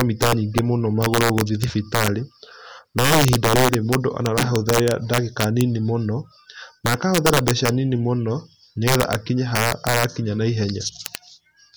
kiromita nyingĩ mũno magũrũ gũthiĩ thibitarĩ, no ihinda rĩrĩ mũndũ ona arahũthĩra ndagĩka nini mũno, na akahũthĩra mbeca nini mũno, nĩgetha akinye harĩa arakinya naihenya.